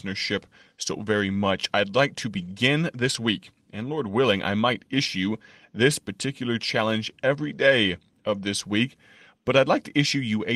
listenership so very much. I'd like to begin this week, and Lord willing, I might issue this particular challenge every day of this week, but I'd like to issue you